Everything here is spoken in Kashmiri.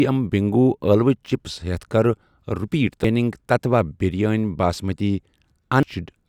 ایم بِنٛگو ٲلوٕ چِپس ہتھ کر رِپیٖٹ تہٕ آرگینِِک تتوا بِریانی باسمٔٔتی انپالِشڈ